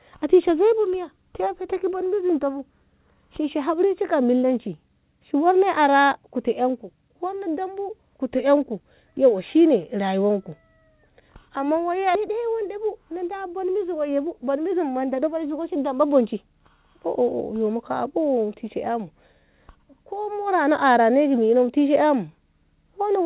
a tishi zui bu miya a fete mizinto bu shi ishe hakuri shi ka millan shi warno ara ku tishenku wanna dambu ku te eyku yauwa shine rayuwar ku amman ey ea wanɗe bu na da mizi maye bu buni muzi ma dadi bu shi damɓa bunshi mu tishi eymu ko moro ma ara ne mu tishi eymu kona